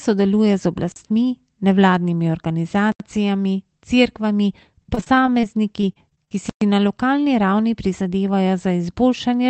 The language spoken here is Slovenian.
sodeluje z oblastmi, nevladnimi organizacijami, cerkvami, posamezniki, ki si na lokalni ravni prizadevajo za izboljšanje